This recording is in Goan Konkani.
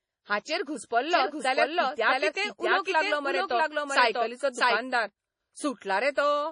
हाचेर घुस्पलों जाल्यार कित्याकितेंय उलोवंक लागलो मरे तो सायकलीचो दुकानदार! सुटला रे तो?